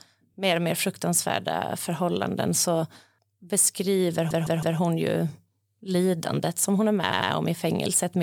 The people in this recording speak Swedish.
mer och mer fruktansvärda förhållanden så beskriver hon ju lidandet som hon är med om i fängelset